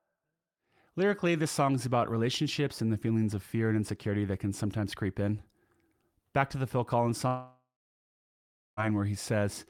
Lyrically, this song's about relationships and the feelings of fear and insecurity that can sometimes creep in. Back to the Phil Collins song line where he says,